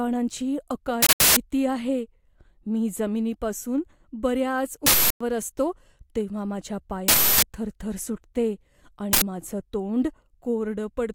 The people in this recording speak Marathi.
ठिकाणांची अकारण भीती आहे. मी जमिनीपासून बऱ्याच उंचावर असतो तेव्हा माझ्या पायांना थरथर सुटते आणि माझं तोंड कोरडं